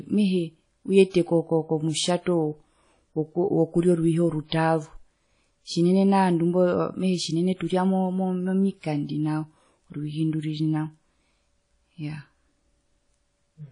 kutja uyete ko ko ko ko komutjato woku wokuria orwiihi orutaazu tjinene nao vandu mbo mehee tjinene turia momikandi nao orwiihi ndururi nao iyaa.